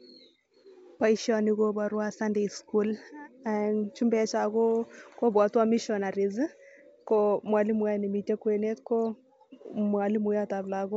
Boisioni koborwo sunday school chumbek cho kobwatwa missionaries ko mwalimuyot nemite kwenet ko mwalimuyotab lakok